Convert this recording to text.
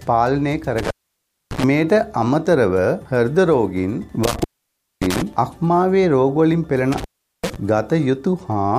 පාලනය කරගත මේට අමතරව හර්ද රෝගින් අක්මාවේ රෝගවලින් පෙළෙන ගත යුතු හා